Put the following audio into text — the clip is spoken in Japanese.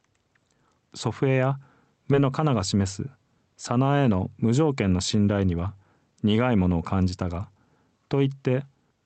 祖父江やのカナが示す早苗への無条件の信頼には苦いものを感じたがといって